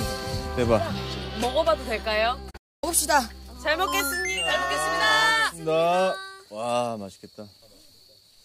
대박. 먹어봐도 될까요? 자 먹읍시다. 잘 먹겠습니다. 잘 먹겠습니다. 와 맛있겠다.